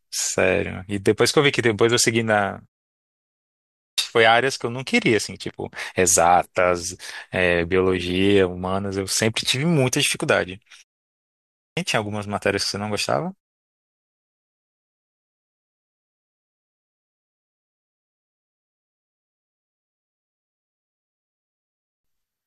sério. E depois que eu vi que depois eu segui na foi áreas que eu não queria, assim, tipo, exatas, eh, biologia, humanas, eu sempre tive muita dificuldade. Tinha algumas matérias que você não gostava?